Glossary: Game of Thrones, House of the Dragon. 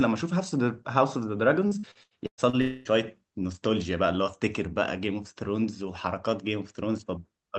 لما اشوف هاوس هاوس اوف دراجونز يحصل شويه نوستالجيا بقى اللي هو افتكر بقى جيم اوف ثرونز وحركات جيم اوف ثرونز طب